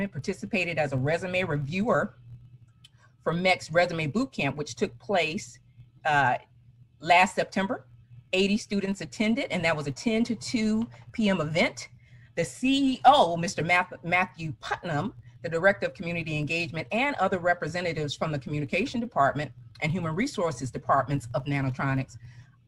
participated as a resume reviewer for MEC's resume bootcamp, which took place uh, last September. 80 students attended, and that was a 10 to 2 p.m. event. The CEO, Mr. Matthew Putnam, the Director of Community Engagement, and other representatives from the Communication Department and Human Resources Departments of Nanotronics